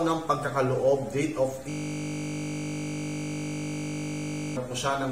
ng pagkakaloob, date of ko siya ng